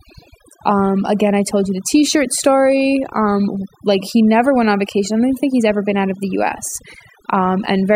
um, again i told you the t-shirt story um, like he never went on vacation i don't think he's ever been out of the us um, and